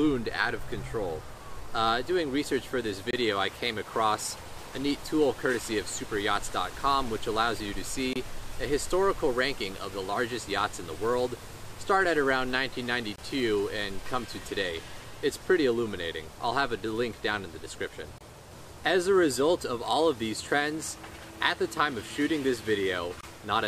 ballooned out of control. Uh, doing research for this video, I came across a neat tool courtesy of superyachts.com which allows you to see a historical ranking of the largest yachts in the world, start at around 1992 and come to today. It's pretty illuminating. I'll have a link down in the description. As a result of all of these trends, at the time of shooting this video, not a